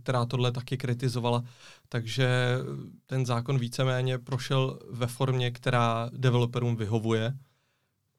která tohle taky kritizovala. Takže ten zákon víceméně prošel ve formě, která developerům vyhovuje.